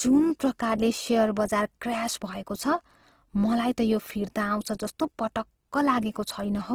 जुन प्रकारले सेयर बजार क्र्यास भएको छ, मलाई त यो फिर्ता आउँछ जस्तो पटक्क लागेको छैन